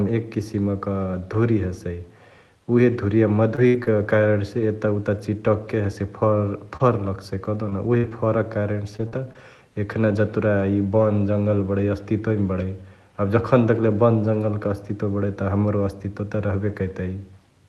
एक किसिमक धुरी हसै । उहे धुरिया मधुइक कारण से एताउता चिटकके हसे फर ...फर लगसै कहदेउन, उहे फर क कारण से त एखना जतुरा बन जंगल बडै अस्तित्वमै बडै एबे जखन तकले बन जंगल क अस्तित्व बडै त हमरो अस्तित्व त रहबे करतई ।